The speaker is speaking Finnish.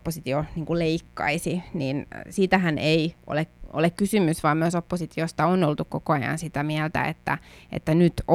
oppositio niin kuin leikkaisi, niin siitähän ei ole, ole kysymys, vaan myös oppositiosta on oltu koko ajan sitä mieltä, että, että nyt